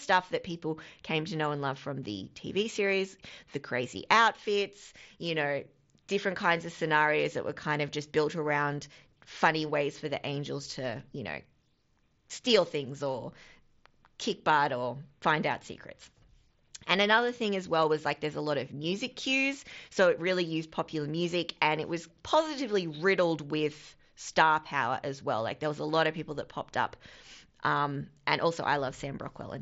stuff that people came to know and love from the TV series, the crazy outfits, you know, different kinds of scenarios that were kind of just built around funny ways for the angels to, you know, steal things or kick butt or find out secrets. And another thing as well was like there's a lot of music cues, so it really used popular music and it was positively riddled with star power as well. Like there was a lot of people that popped up. Um, and also, I love Sam Rockwell, and